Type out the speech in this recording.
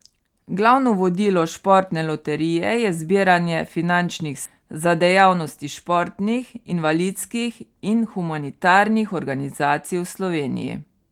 Glavno vodilo Športne loterije je zbiranje finančnih za dejavnosti športnih, invalidskih in humanitarnih organizacij v Sloveniji.